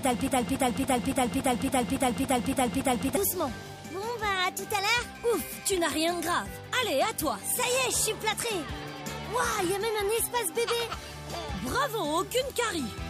doucement Bon bah, à tout à l'heure Ouf, tu n'as rien de grave Allez, à toi Ça y est, je suis plâtrée Waouh, il y a même un espace bébé Bravo, aucune carie